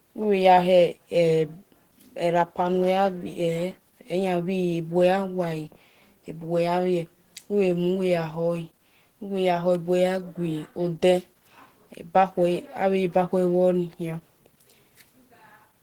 yahe napper nuweyabhie iyanbare ebawe yabhie, uwo bhe mu, uwe bhe hole uwi bhe he ebawe ya ghi ode ebhe yebauhue inonihia